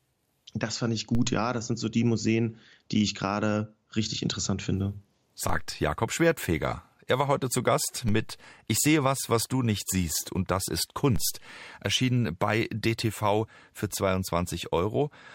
Das fand ich gut, ja. Das sind so die Museen, die ich gerade richtig interessant finde. Sagt Jakob Schwertfeger. Er war heute zu Gast mit Ich sehe was, was du nicht siehst und das ist Kunst. Erschienen bei DTV für 22 Euro.